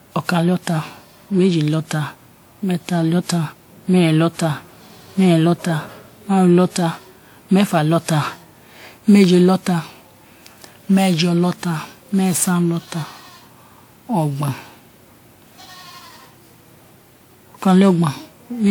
Okan-le-ota, meji-le-ota, meeta-le-ota, meeren-le-ota, maaru-le-ota, meefo-le-ota, meeje-le-ota meejo-le-ota, meesan-le-ota okan-le-ogban